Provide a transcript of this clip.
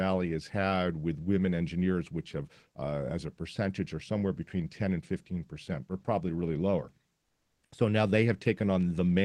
Valley has had with women engineers, which have, uh, as a percentage, are somewhere between 10 and 15 percent, but probably really lower. So now they have taken on the